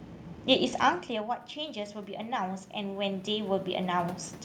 it is unclear what changes will be announced and when they will be announced